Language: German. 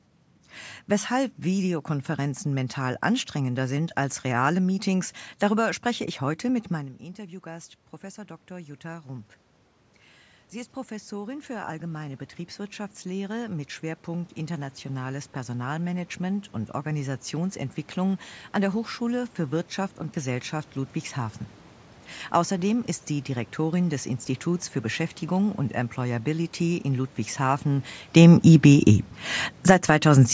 Weshalb Videokonferenzen mental anstrengender sind als reale Meetings, darüber spreche ich heute mit meinem Interviewgast Prof. Dr. Jutta Rump. Sie ist Professorin für allgemeine Betriebswirtschaftslehre mit Schwerpunkt internationales Personalmanagement und Organisationsentwicklung an der Hochschule für Wirtschaft und Gesellschaft Ludwigshafen. Außerdem ist sie Direktorin des Instituts für Beschäftigung und Employability in Ludwigshafen, dem IBE. Seit 2007